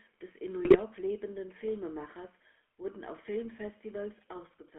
des in New York lebenden Filmemachers wurden auf Filmfestivals